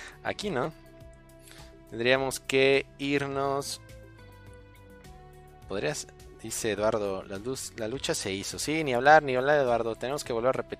aquí no. Tendríamos que irnos. Podrías. Dice Eduardo, la, lucha se hizo. Sí, ni hablar, ni hablar, Eduardo. Tenemos que volver a repetir.